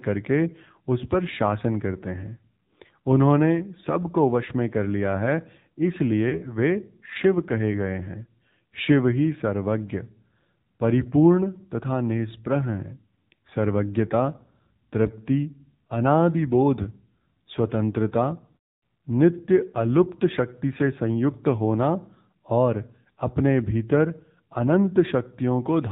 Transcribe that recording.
करके उस पर शासन करते हैं उन्होंने सबको वश में कर लिया है इसलिए वे शिव कहे गए हैं शिव ही सर्वज्ञ परिपूर्ण तथा निस्पृह हैं सर्वज्ञता तृप्ति अनादिबोध स्वतंत्रता नित्य अलुप्त शक्ति से संयुक्त होना और अपने भीतर अनंत शक्तियों को